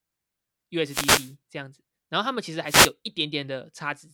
USDC 这样子。然后他们其实还是有一点点的差值